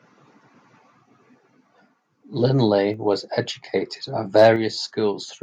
Linley was educated at various schools